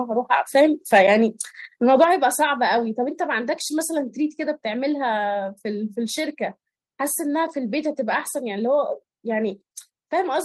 اروح أع- فاهم فيعني الموضوع هيبقى صعب قوي طب انت ما عندكش مثلا تريت كده بتعملها في ال... في الشركه حاسس انها في البيت هتبقى احسن يعني اللي هو يعني فاهم